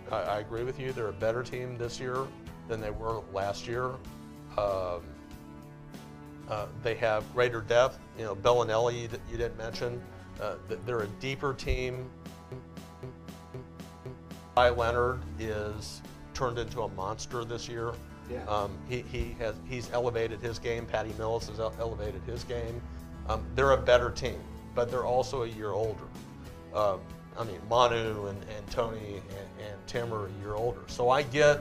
I, I agree with you. They're a better team this year than they were last year. Um, uh, they have greater depth. You know, Belinelli, you, you didn't mention. Uh, they're a deeper team Kawhi Leonard is turned into a monster this year. Yeah. Um, he, he has he's elevated his game. Patty Mills has elevated his game. Um, they're a better team, but they're also a year older. Uh, I mean, Manu and, and Tony and, and, Tim are a year older. So I get